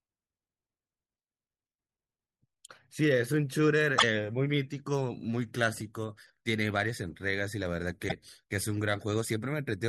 Sí, es un shooter eh, muy mítico, muy clásico, tiene varias entregas y la verdad que, que es un gran juego. Siempre me entretengo